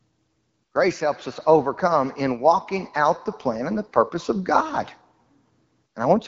grace helps us overcome in walking out the plan and the purpose of God. And I want